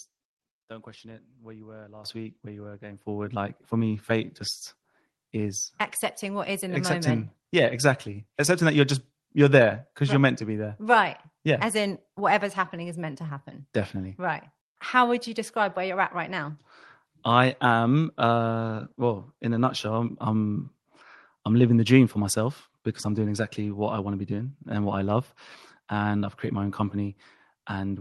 don't question it. Where you were last week, where you were going forward. Like for me, fate just is accepting what is in the accepting, moment. Yeah, exactly. Accepting that you're just you're there because right. you're meant to be there. Right. Yeah. As in whatever's happening is meant to happen. Definitely. Right. How would you describe where you're at right now? I am uh well, in a nutshell, I'm I'm, I'm living the dream for myself because I'm doing exactly what I want to be doing and what I love. And I've created my own company and